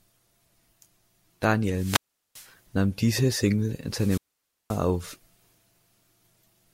Daniel nahm diese Single in auf.